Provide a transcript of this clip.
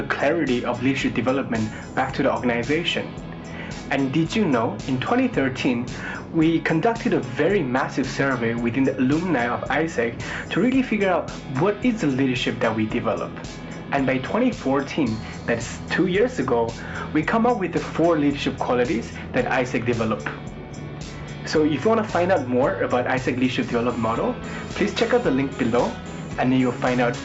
clarity of leadership development back to the organization? And did you know in 2013 we conducted a very massive survey within the alumni of AIESEC to really figure out what is the leadership that we develop? And by 2014, that's two years ago, we come up with the four leadership qualities that AIESEC developed. So if you want to find out more about AIESEC Leadership Development Model, please check out the link below and then you'll find out